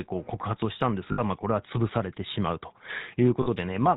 こう告発をしたんですまあ、これは潰されてしまうということでね、まあ、